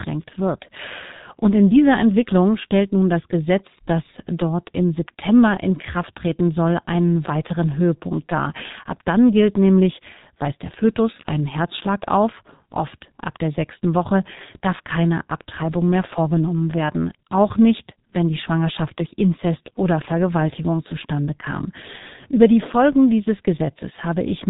wird. Und in dieser Entwicklung stellt nun das Gesetz, das dort im September in Kraft treten soll, einen weiteren Höhepunkt dar. Ab dann gilt nämlich, weist der Fötus einen Herzschlag auf, oft ab der sechsten Woche, darf keine Abtreibung mehr vorgenommen werden. Auch nicht, wenn die Schwangerschaft durch Inzest oder Vergewaltigung zustande kam. Über die Folgen dieses Gesetzes habe ich